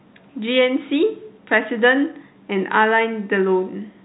G N C President and Alain Delon